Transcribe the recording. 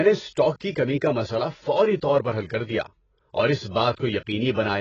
نے اسٹاک کی کمی کا مسئلہ فوری طور پر حل کر دیا اور اس بات کو یقینی بنایا